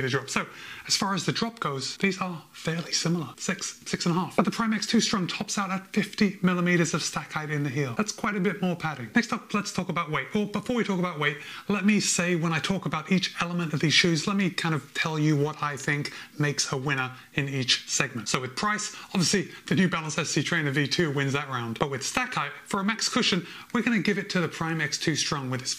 drop. So as far as the drop goes, these are fairly similar, 6, 6.5. But the Prime X2 Strung tops out at 50 millimeters of stack height in the heel. That's quite a bit more padding. Next up, let's talk about weight. Well, before we talk about weight, let me say when I talk about each element of these shoes, let me kind of tell you what I think makes a winner in each segment. So with price, obviously the New Balance Atlas SC Trainer V2 wins that round. But with stack height, for a max cushion, we're going to give it to the Prime X2 Strung with its